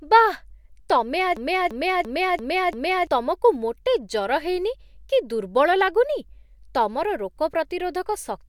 ବାଃ! ତମେ ଆଜି ତମକୁ ମୋଟେ ଜ୍ୱର ହେଇନି କି ଦୁର୍ବଳ ଲାଗୁନି । ତମର ରୋଗପ୍ରତିରୋଧକ